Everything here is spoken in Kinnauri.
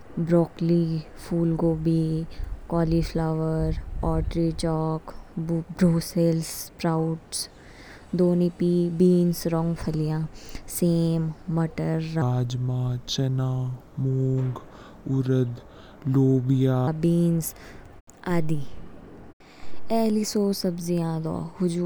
ब्रोक्लि, फुल्गोबि, cauliflower, artichoke, Brussels, sprouts. दो निपी बीन्स रंग फ्लियाँ, सेम, मटर, राजमाह, चना, मूंग, उरद, लोबिया बीन्स आदि। ए ली सो सब्जियां तो हुजु